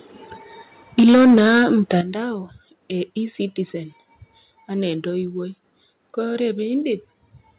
Ilo naaa mtandao e e-citizen anaa entoiwuoi, ore pee indip